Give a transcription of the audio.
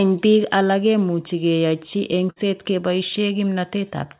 Eng' biik alak komuchi keyochi eng'set keboishe kimnatetab